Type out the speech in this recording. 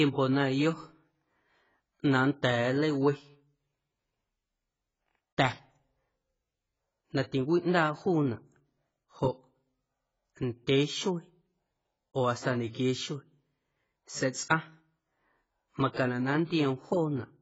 Tiempo na yo na nnda̱a̱ nleiwe ta̱ na tincwiꞌndaaꞌ juunaꞌ joꞌ ndyee xuee oo hasta ñequiee xuee sa̱a̱ tsꞌaⁿ macaⁿnaꞌ na nntioom joonaꞌ